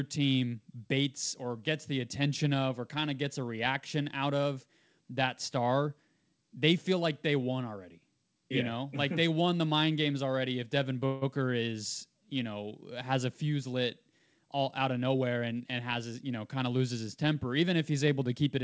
team baits or gets the attention of or kind of gets a reaction out of that star, they feel like they won already. You yeah. know, like they won the mind games already. If Devin Booker is, you know, has a fuse lit all out of nowhere and and has his, you know, kind of loses his temper, even if he's able to keep it